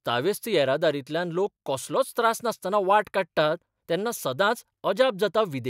अस्ताव्यस्त येरादारींतल्यान लोक कसलोच त्रास नासतना वाट काडटात तेन्ना सदांच अजाप जाता